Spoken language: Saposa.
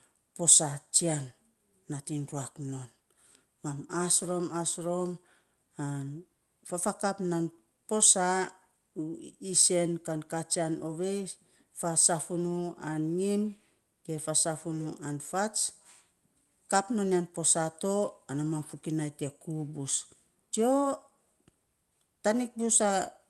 posaa tsian nating ruak non. Mam as rom as rom an fafakap nan posaa isen kan katsian ovei, fats safunuu an ngim ge fas safunuu an fats, kat non ya posaa to mam fokinai te kuu bus, nyo, tanik bus a